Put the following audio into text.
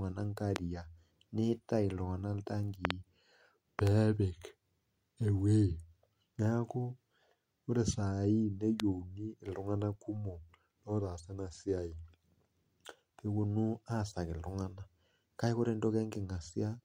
ltunganak nkariak neitobir iltunganak iltanki pee epik eweji ,neeku ore saai neyieuni iltunganak kumok ootaasa ena siai pee eponu aasaki iltunganak. kake ore entoki enkingasia